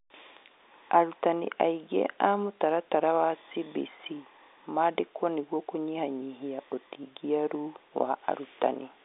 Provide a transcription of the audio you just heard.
Arutani aingĩ a mũtaratara wa CBC mandĩkwo nĩguo kũnyihia ũtingiaru wa arutani